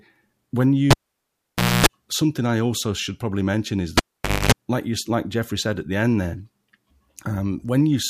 when you something I also should probably mention is like you like Jeffrey said at the end there. Um, when you